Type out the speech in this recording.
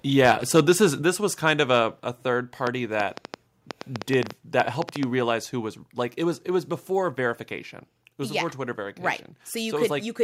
yeah. So this is this was kind of a, a third party that did that helped you realize who was like it was it was before verification. It was yeah. before Twitter verification. Right. So you so could like, you could